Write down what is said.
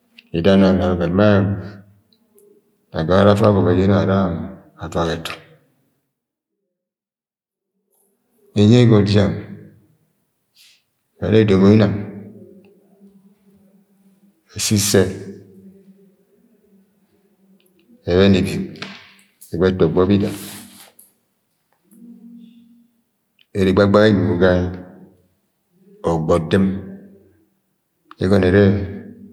Eda nang na ọvẹn-mẹ-m-agagara afa gọmọ jẹ inang ara avaga ẹtu mni-nyi iemo jẹng ẹrẹ domo inang ẹsisẹ ẹbẹnẹ ẹvik ẹwa ẹtọ ọgbọ bida iri igbagba yẹ inugo ga-a- ogbodɨm yẹ ẹgọnọ ẹrẹ